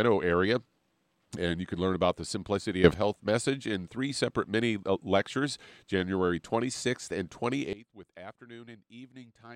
area and you can learn about the simplicity of health message in three separate mini uh, lectures january 26th and 28th with afternoon and evening time